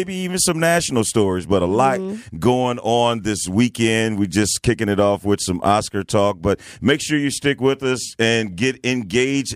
even some national stories, but a lot mm-hmm. going on this weekend. We're just kicking it off with some Oscar talk, but make sure you stick with us and get engaged